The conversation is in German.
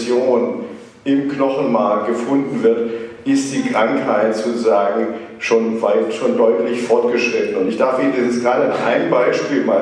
Läsion im Knochenmark gefunden wird, ist die Krankheit sozusagen schon weit, schon deutlich fortgeschritten. Und ich darf Ihnen jetzt gerade ein Beispiel mal